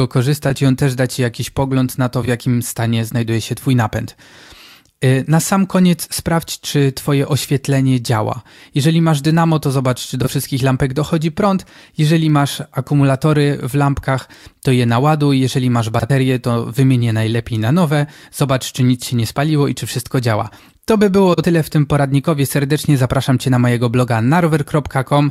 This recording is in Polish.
korzystać i on też da ci jakiś pogląd na to, w jakim stanie znajduje się twój napęd. Y, na sam koniec sprawdź, czy Twoje oświetlenie działa. Jeżeli masz dynamo, to zobacz, czy do wszystkich lampek dochodzi prąd. Jeżeli masz akumulatory w lampkach, to je naładuj. Jeżeli masz baterie, to wymień je najlepiej na nowe. Zobacz, czy nic się nie spaliło i czy wszystko działa. To by było tyle w tym poradnikowie. Serdecznie zapraszam Cię na mojego bloga narower.com